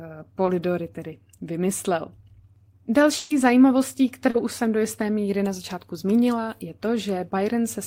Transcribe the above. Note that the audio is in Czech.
eh, Polidory tedy vymyslel. Další zajímavostí, kterou už jsem do jisté míry na začátku zmínila, je to, že Byron se